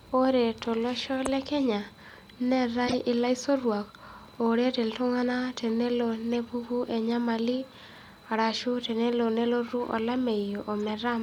Ore tolosho lekenya, neetai ilaisotuak ooret iltung'anak tenelo nepuku enyamali, arashu tenelo nelotu olameyu, ometaa